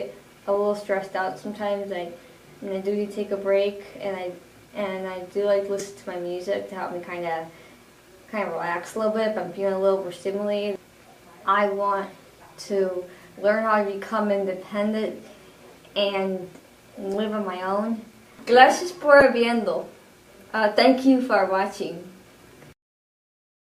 a little stressed out sometimes. I, and I do take a break and I and I do like listen to my music to help me kind of kind of relax a little bit if I'm feeling a little overstimulated. I want to learn how to become independent and live on my own. Gracias por viendo. Uh, ah, thank you for watching.